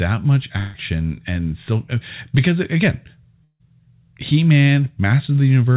that much action and still uh, because again, He-Man, Masters of the Universe,